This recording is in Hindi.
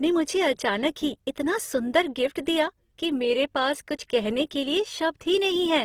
मुझे अचानक ही इतना सुंदर गिफ्ट दिया कि मेरे पास कुछ कहने के लिए शब्द ही नहीं हैं।